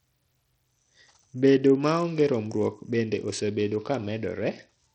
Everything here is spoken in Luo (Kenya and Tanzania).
Bedo maonge romruok bende osebedo ka medore